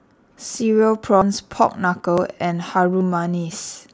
Cereal Prawns Pork Knuckle and Harum Manis